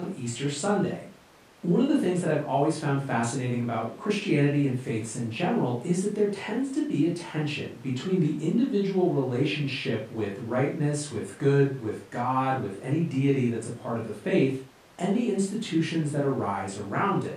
on Easter Sunday. One of the things that I've always found fascinating about Christianity and faiths in general is that there tends to be a tension between the individual relationship with rightness, with good, with God, with any deity that's a part of the faith, and the institutions that arise around it.